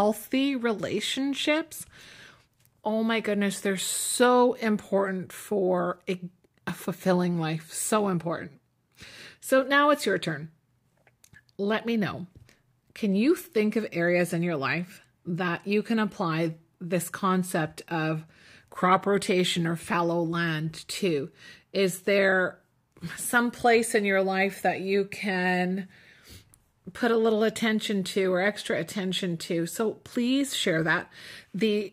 healthy relationships, oh my goodness, they're so important for a, a fulfilling life. So important. So now it's your turn let me know. Can you think of areas in your life that you can apply this concept of crop rotation or fallow land to? Is there some place in your life that you can put a little attention to or extra attention to. So please share that. The